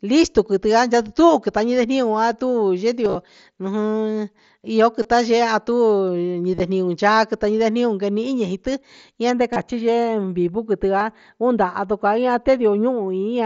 listu quitian e nduu queta jian tuu yee ndio ujun queta yee a tu yee cha queta he niun gueni i iti carchi yee bibu quitia jundaha nducaia te ndiu uhun